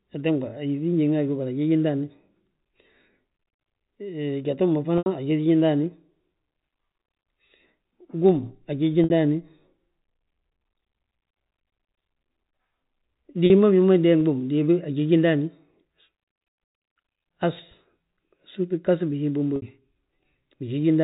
atonɓa yíŧi njiŋne a gíw, bari ajeji ndaani. Jatu ma fana ajeji ndaani, gum ajeji ndaani, diib ma biñaŋ ma ndeeŋ bommu ajeji ndaani, has situ ghas bihii bombogi, bijegi